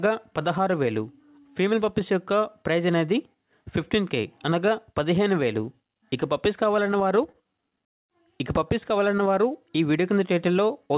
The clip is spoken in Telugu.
పదహారు వేలు ఫీమేల్ పప్పీస్ యొక్క ప్రైజ్ అనేది ఫిఫ్టీన్ కే అనగా పదిహేను వేలు ఇక పప్పీస్ కావాలన్న వారు ఇక పప్పీస్ కావాలన్న వారు ఈ వీడియో కింద టైటిల్లో